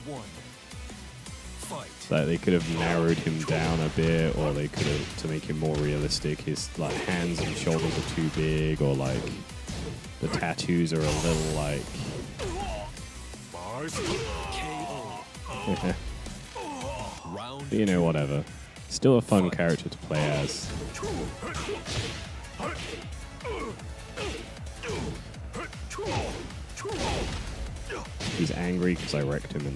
one. Fight. Like they could have narrowed him down a bit, or they could have to make him more realistic. His like hands and shoulders are too big, or like the tattoos are a little like. you know, whatever. Still a fun character to play as. He's angry because I wrecked him in